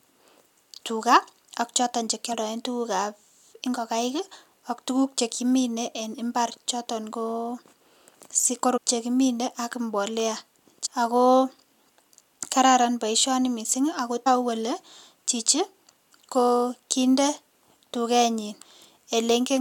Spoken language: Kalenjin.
tuga AK choton chekioldoen igikaik AK tuguk chekine en imbar choton ko sigori chekimine AK mbolea ako kararan baishoni mising akotaku Kole Chichi kokinde tugenyin elengin